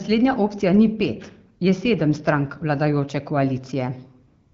Naslednja opcija ni pet, je sedem strank vladajoče koalicije.